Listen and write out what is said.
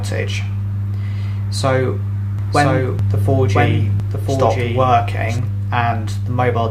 outage. So when the 4G stopped working and the mobile